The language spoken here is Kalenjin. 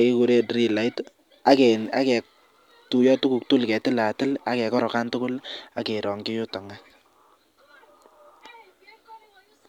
kikure drilait ak ketuiyo tuguk tugul ketilatil ak korokan tugul akerongchi yutok any.